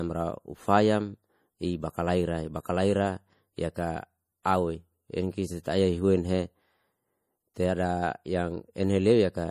mraufayam i bakalai ra bakalai ra yaka a we engki sitaaya yehuan he teada yang enheleyaka